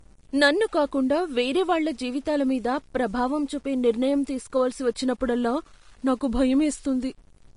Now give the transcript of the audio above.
నన్ను కాకుండా వేరేవాళ్ళ జీవితాల మీద ప్రభావం చూపే నిర్ణయం తీసుకోవలసి వచ్చినప్పుడల్లా నాకు భయమేస్తుంది .